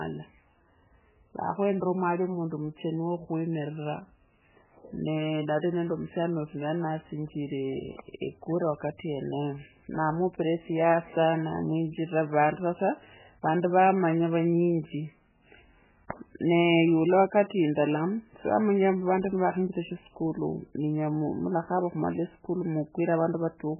khumala vakhwendira mwalimu waundi mucheni wa khukhumirira nee. nalinende musani wefu yalinasinjire ekura wakati yeneyo naamupira esiasa naa mwichira vandu vaamanya vanyinji nee yula wakati indala si wamanya vandu nivakhenjira she skulu wakati ninyinji muakhava khumala eskulu mukwire avandu vatukhu